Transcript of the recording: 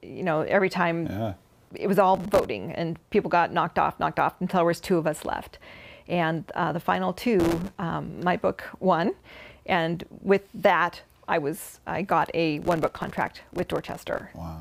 you know, every time yeah. it was all voting, and people got knocked off, knocked off until there was two of us left. And uh, the final two, um, my book won, and with that, I was I got a one book contract with Dorchester. Wow!